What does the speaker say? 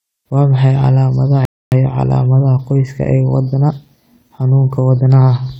Waa maxay calamadaha iyo calamadaha qoyska ee wadna xanuunka wadnaha